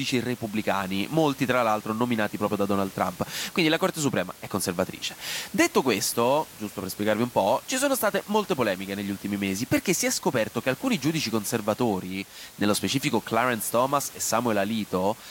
repubblicani, molti tra l'altro nominati proprio da Donald Trump, quindi la Corte Suprema è conservatrice. Detto questo, giusto per spiegarvi un po', ci sono state molte polemiche negli ultimi mesi perché si è scoperto che alcuni giudici conservatori, nello specifico Clarence Thomas e Samuel Alito,